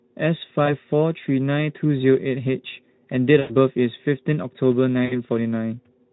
S five four three nine two Zero eight H and Date birth IS fifteen October nineteen forty nine